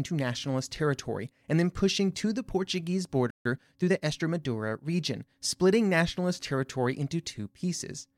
into nationalist territory and then pushing to the Portuguese border through the Estremadura region, splitting nationalist territory into two pieces.